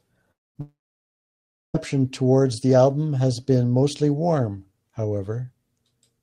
reception towards the album has been mostly warm, however.